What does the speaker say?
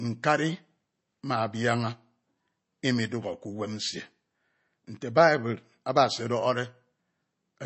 nkari ma abiaña Imiduho, k’uwen nsie nte bible Abasi ọdọhọde